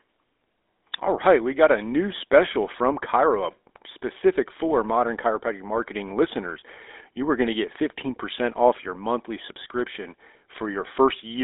All right, we got a new special from Cairo, specific for modern chiropractic marketing listeners, you are going to get 15% off your monthly subscription for your first year